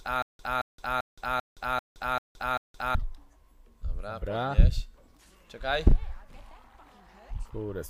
Dobra, Dobra. Czekaj. Kurde,